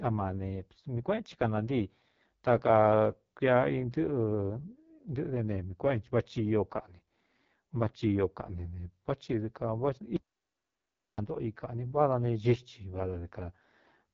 ámanep mi kuéꞌen ci kanantíi ta ka kuia inɨ́ꞌɨ ntɨꞌɨdé neꞌvá chi í kaꞌni vá thi í kaꞌni ne vái dɨ kāváitún nɨkantóꞌo i kaꞌni váda ne xíxi vada